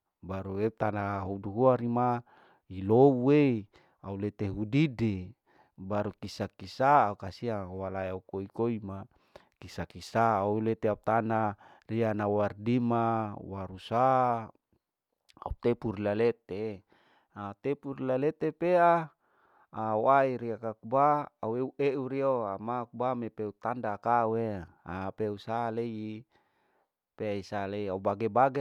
Baru heitana houdu riya rima ilou uuai lete hudidi, baru kisa kisa kasiang, uwala eekoi koi ma kisa kisa au lete au tana riya nawardima wasa autepu hulalete hatepu, hulalete pea au ai rirekba au weue uriyaee abakmau mete tanda kauee, aape saaleii, pe saalei au bage bage